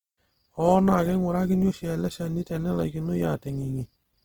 hoo naaa keingurakini oshi ele shani tene laikinoi aating'ingi